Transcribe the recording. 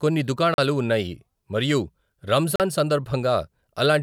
కొన్ని దుకాణాలు ఉన్నాయి మరియు రంజాన్ సందర్భంగా